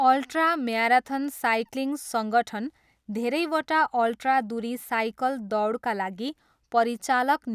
ultra marathon cycling सङ्गठन् धेरैवटा ultra दुरी साइकल दौडका लागि परिचालक